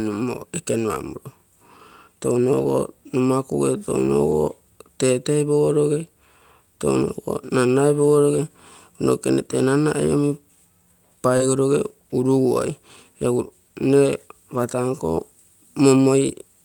numnumo ekenuamoro. Tounoge nomakuge, tounoge teetei pogoroge, tounoge nannai pogoroge, nokekene tee naanai omi paigoroge uruguoi, egu nne ropaata nko mommoi